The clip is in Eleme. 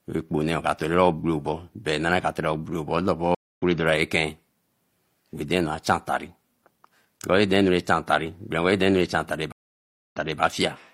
ekponee ka tore obo lobo dare do eken a chan tarri, danu ra chan tari ba fie,